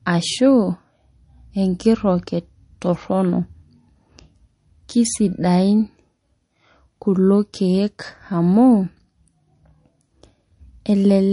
ashu enkiroket Torono. kisidain kulo keek amu, elelek